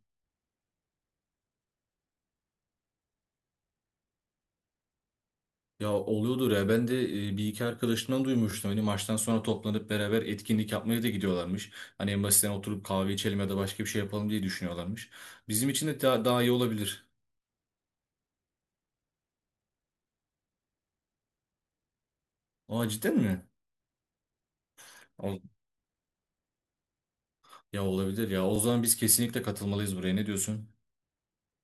Ya oluyordur ya. Ben de e, bir iki arkadaşımdan duymuştum. Hani maçtan sonra toplanıp beraber etkinlik yapmaya da gidiyorlarmış. Hani en basitinden oturup kahve içelim ya da başka bir şey yapalım diye düşünüyorlarmış. Bizim için de daha, daha iyi olabilir. Aa cidden mi? Ol- Ya olabilir ya. O zaman biz kesinlikle katılmalıyız buraya. Ne diyorsun?